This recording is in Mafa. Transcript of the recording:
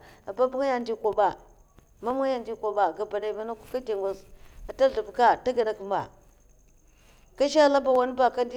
a bab'ngaya ndiya koba, mam ngaya ndyi kob gabadaya manakwa nga de ngoz an ta zloubka anta nta gedak ma kazhe lumba nwaya nenga bu de nga ndi